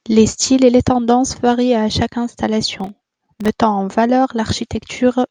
Les styles et les tendances varient à chaque installation, mettant en valeur l'architecture